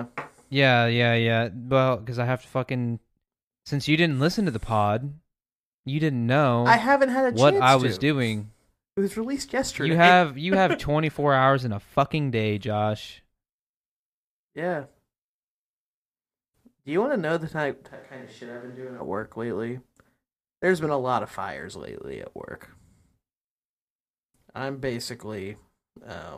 Yeah, yeah, yeah. Well, because I have to fucking since you didn't listen to the pod, you didn't know. I haven't had a what I was to. doing. It was released yesterday. You have you have 24 hours in a fucking day, Josh. Yeah. Do you want to know the type, type kind of shit I've been doing at work lately? There's been a lot of fires lately at work. I'm basically um,